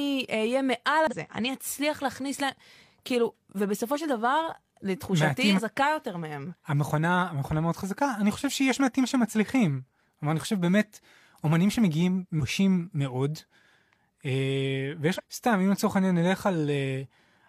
אהיה מעל הזה, אני אצליח להכניס להם, כאילו, ובסופו של דבר, לתחושתי, חזקה יותר מהם. המכונה, המכונה מאוד חזקה, אני חושב שיש מעטים שמצליחים. אבל אני חושב באמת, אומנים שמגיעים מגובשים מאוד, אה, ויש סתם, אם לצורך העניין נלך על, אה,